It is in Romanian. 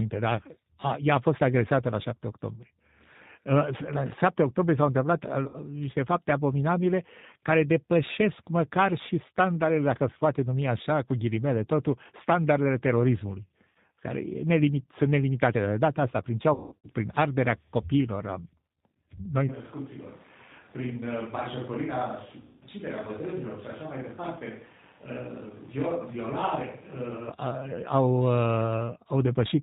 înainte, dar a, ea a fost agresată la 7 octombrie. Uh, la 7 octombrie s-au întâmplat uh, niște fapte abominabile care depășesc măcar și standardele, dacă se poate numi așa, cu ghilimele totul, standardele terorismului care e nelimit, sunt nelimitate. De data asta, prin ce au făcut, prin arderea copiilor, a noi născuților, prin uh, bajocorirea și uciderea bătrânilor și așa mai departe, uh, violare, uh, au, au depășit